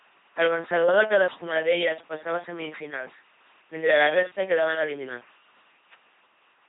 El vencedor de cadascuna d'elles passava a semifinals, mentre la resta quedaven eliminats.